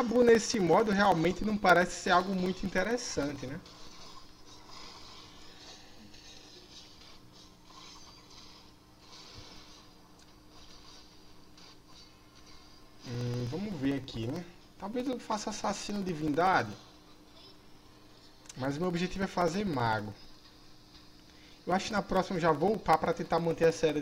tabu nesse modo realmente não parece ser algo muito interessante, né? aqui, né? Talvez eu faça assassino divindade. Mas o meu objetivo é fazer mago. Eu acho que na próxima eu já vou upar para tentar manter a série